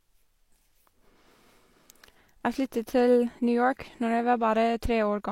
Jeg flyttet til New York når jeg var bare tre år